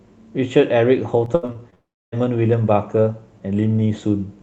Richard Eric Holttum Edmund William Barker and Lim Nee Soon